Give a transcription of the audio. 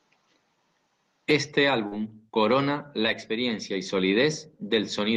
Este álbum corona la experiencia y solidez del sonido